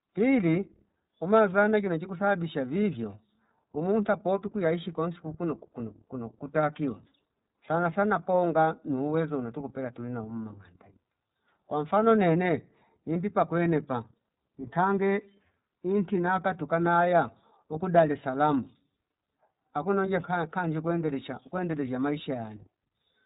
pili umazana chino khusabisha vivyo umunta potu kuya ishi konsi kukuno- kukuno- kukuno kutakiwa sana sana ponga nuu weo nutukupela tuwina umanga ntaito kwa mfano nene indi pakwe nepa intange inti naka tukanaya uku dalesalamu aku nongia kaya khanje kwendelisha ukwendilisha maisha yane